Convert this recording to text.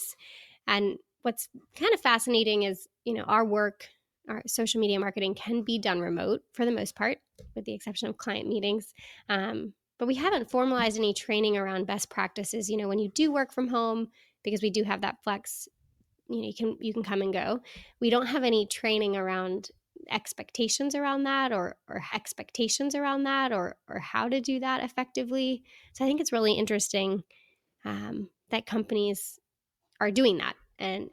and what's kind of fascinating is, you know, our work, our social media marketing can be done remote for the most part, with the exception of client meetings. Um, but we haven't formalized any training around best practices. You know, when you do work from home, because we do have that flex, you know, you can you can come and go. We don't have any training around expectations around that or or how to do that effectively. So I think it's really interesting um, that companies are doing that. And